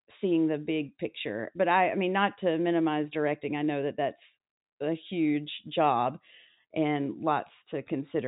seeing the big picture. But I, I mean, not to minimize directing, I know that that's a huge job and lots to consider.